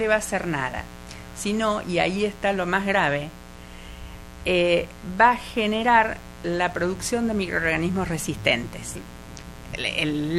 le va a hacer nada, sino, y ahí está lo más grave, eh, va a generar la producción de microorganismos resistentes. La